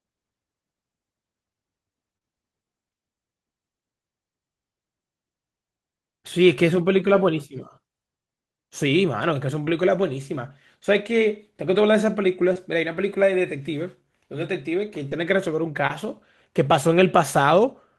Sí, es que son películas buenísimas. Sí, mano, es que son películas buenísimas. ¿Sabes qué? Tengo que hablar de esas películas. Mira, hay una película de detectives, de un detective que tiene que resolver un caso que pasó en el pasado